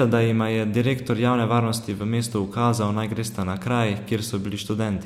da jima je direktor javne varnosti v mestu ukazal, naj gresta na kraj, kjer so bili študenti.